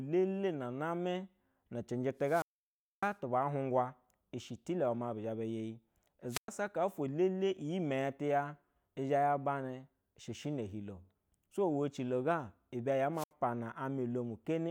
lele name na cinjɛ tuba hungwa she tele uwama be zhe ba iyi i zasa ka fwo lele iyi me tiya izhe ya bani sheshene ehilo o so we ecilo ga ibe yama oane ame olomu kaeni